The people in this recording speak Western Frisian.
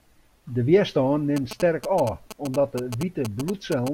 De wjerstân nimt sterk ôf, omdat de wite bloedsellen